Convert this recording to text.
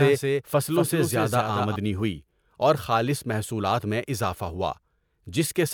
سے فصلوں سے زیادہ آمدنی ہوئی اور خالص محصولات میں اضافہ ہوا، جس کے